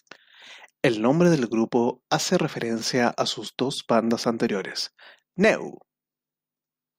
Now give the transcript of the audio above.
El nombre del grupo hace referencia a sus dos bandas anteriores: Neu!